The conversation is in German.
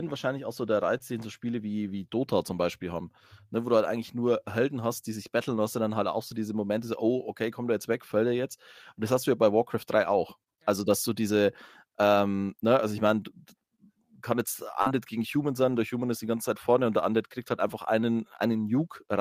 wahrscheinlich auch so der Reiz, den so Spiele wie, wie Dota zum Beispiel haben. Ne, wo du halt eigentlich nur Helden hast, die sich battlen, hast du dann halt auch so diese Momente, so, oh, okay, komm da jetzt weg, fällt er jetzt. Und das hast du ja bei Warcraft 3 auch. Also, dass du diese, ähm, ne, also ich meine, kann jetzt Undead gegen Human sein, der Human ist die ganze Zeit vorne und der Undead kriegt halt einfach einen, einen Nuke